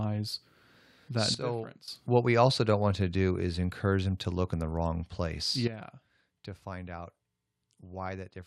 that so difference. What we also don't want to do is encourage them to look in the wrong place. Yeah. To find out why that